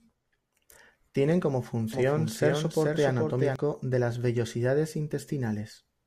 Tienen como función ser soporte anatómico de las vellosidades intestinales.